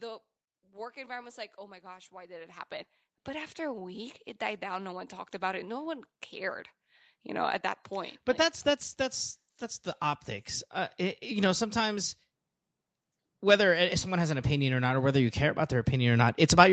the work environment was like, oh my gosh, why did it happen? But after a week, it died down. No one talked about it. No one cared, you know, at that point. But like, that's that's that's that's the optics. Uh, it, you know, sometimes whether uh, someone has an opinion or not, or whether you care about their opinion or not, it's about your broken